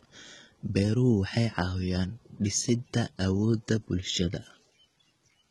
Beeruhu waxay caawiyaan dhisidda awoodda bulshada.